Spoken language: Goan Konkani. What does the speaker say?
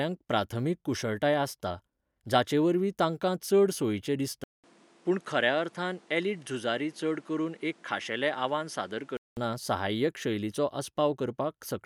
प्राथमीक कुशळटाय आसता, जाचेवरवीं तांकां चड सोयीचें दिसता, पूण खऱ्या अर्थान ऍलिट झुजारी चड करून एक खाशेलें आव्हान सादर करतना सहाय्यक शैलींचो आस्पाव करपाक